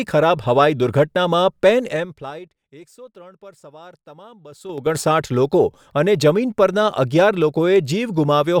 ખરાબ હવાઈ દુર્ઘટનામાં પેન એમ ફ્લાઇટ એકસો ત્રણ પર સવાર તમામ બસો ઓગણસાઠ લોકો અને જમીન પરના અગિયાર લોકોએ જીવ ગુમાવ્યો